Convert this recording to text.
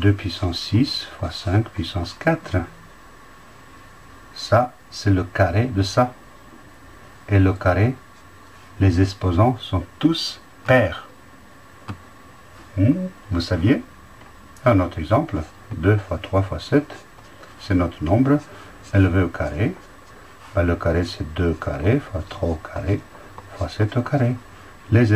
2 puissance 6 fois 5 puissance 4. Ça, c'est le carré de ça. Et le carré, les exposants sont tous pairs. Hmm, vous saviez Un autre exemple, 2 fois 3 fois 7, c'est notre nombre élevé au carré. Bah, le carré, c'est 2 carré fois 3 au carré fois 7 au carré les